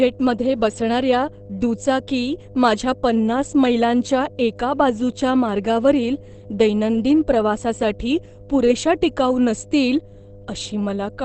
बजेटमध्ये बसणाऱ्या दुचाकी माझ्या पन्नास मैलांच्या एका बाजूच्या मार्गावरील दैनंदिन प्रवासासाठी पुरेशा टिकाऊ नसतील, अशी मला